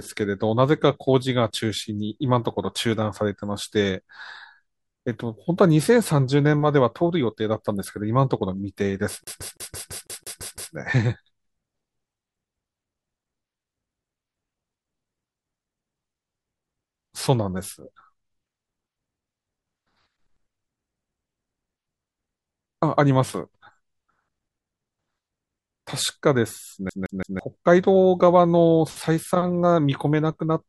すけれど、なぜか工事が中心に今のところ中断されてまして、えっと、本当は2030年までは通る予定だったんですけど、今のところ未定ですね。そうなんです。あ、あります。確かですね、北海道側の採算が見込めなくなっ